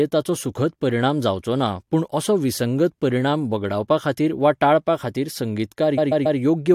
ताचो सुखद परिणाम जावचो ना, पूण असो विसंगत परिणाम वगडावपा खातीर वा टाळपा खातीर संगीतकार योग्य